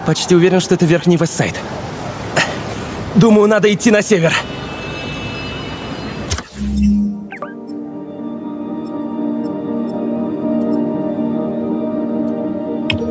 почти уверен, что это верхний Вестсайд. Думаю, надо идти на север.